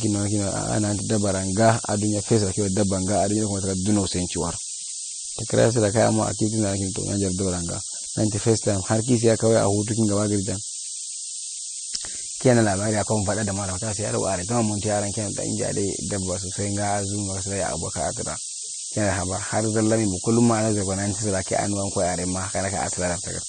kinu ki na nigan tu dabbara gaa akwa dunyae first ra kiwula dabba ngaa akwa dunyae kwa sai chinwar takira suraa kaya mwa activities daaran kinu kana nigan jadi dabbara ngaa nahen ti first time har kisia kwa kauyi ki gabbaa girang kaa nan labari akwa voda damo area tasiadi kwa tanwa moti aren kuyar tab inja de dabba sosai ngaa akwa zuu tra kia nadar habar kullum muazigar kwa nigan tisuva kaanuwa ka ko’i area ma kana kaasuladar takir